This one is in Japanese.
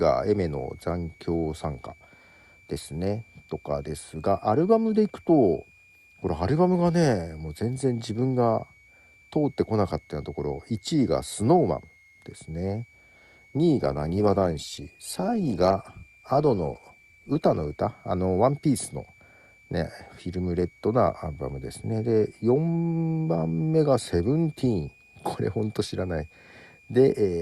がエメの残響参加ですねとかですがアルバムでいくとこれアルバムがねもう全然自分が通ってこなかったようなところ1位が snowman ですね2位がなにわ男子3位が ado の歌の歌あのワンピースのねフィルムレッドなアルバムですねで4番目がセブンティーンこれほんと知らないで、え